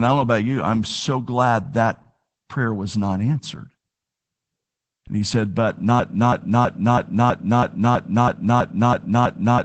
I don't know about you, I'm so glad that prayer was not answered. And he said, But not